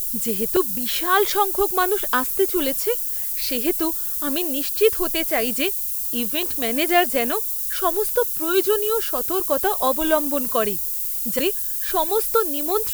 যেহেতু বিশাল সংখ্যক মানুষ আসতে চলেছে, সেহেতু আমি নিশ্চিত হতে চাই যে ইভেন্ট ম্যানেজার যেন সমস্ত প্রয়োজনীয় সতর্কতা অবলম্বন করে করে সমস্ত নিমন্ত্রিতের